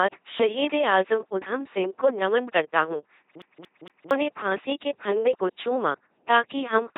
शहीद ए आज़म उधम सिंह को नमन करता हूँ जिन्होंने फाँसी के फंदे को चूमा ताकि हम